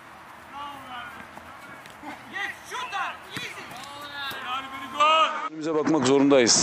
Önümüze bakmak zorundayız.